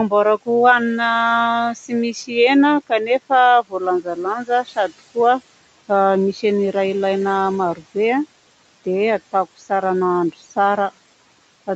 fagnamboarako hanina tsy misy hena kanefa voalanjalanja sady koa a misy ny raha ilaina marobe a dia ataoko tsara nahandro tsara,